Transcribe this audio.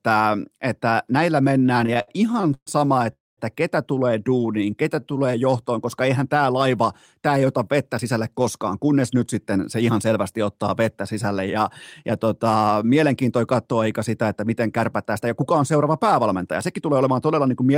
että, että näillä mennään ja ihan sama, että ketä tulee duuniin, ketä tulee johtoon, koska eihän tämä laiva, tämä ei ota vettä sisälle koskaan, kunnes nyt sitten se ihan selvästi ottaa vettä sisälle ja, ja tota, mielenkiintoi katsoa eikä sitä, että miten kärpät tästä ja kuka on seuraava päävalmentaja. Sekin tulee olemaan todella niin kuin